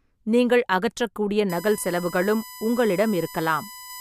நீங்கள் அகற்றக்கூடிய நகல் செலவுகளும் உங்களிடம் இருக்கலாம்.